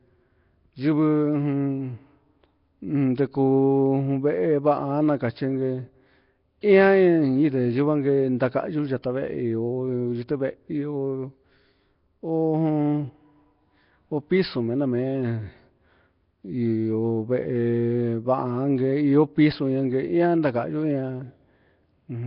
jun, un ndekun vee va'a kachenke ian iyen dijan vee ndakayu yatavee ho yitavee ihó, ho jun hom pizo enamen ihó vee va he ihó pizo un ihan ndakayuu ña